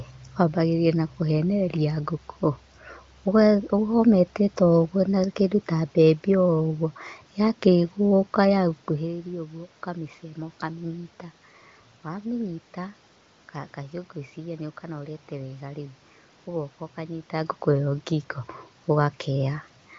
wambagĩrĩria na kũhenereria ngũkũ, ũga ũkamĩeteta ũguo na kĩndũ ta mbembe ũguo yakĩogoka yagũkuhĩrĩria ũguo ũkamĩcema ũkamĩnyita. Wa mĩnyita, kahiũ ngwĩciria nĩ ũkanorete wega, rĩũ ũgoka ũkanyita ngũkũ ĩyo ngingo ũgakea